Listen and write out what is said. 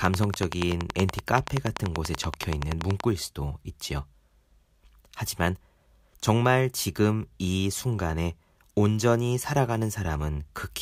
감성적인 엔티 카페 같은 곳에 적혀 있는 문구일 수도 있지요. 하지만 정말 지금 이 순간에 온전히 살아가는 사람은 극히